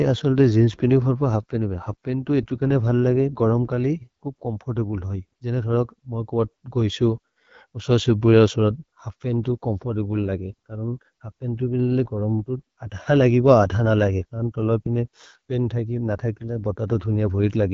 असल्दे जिन्स् पीनु फर्प हल्फ् पएनु बे। हल्फ् पएनु एतु कने भल् लगे गरम् कलि कोम्फोर्तब्ले होइ जने थलक् मर्ग्वत् गैसु। उससु बुरे उसलद् हल्फ् पएनु कोम्फोर्तब्ले लगे करुन् हल्फ् पएनु पीनुले गरम् तु अथ लगिब। अथ न लगे करुन् थलर् पीनु पीनु थकिम् न थकिल बतत धुनिअ भुरित्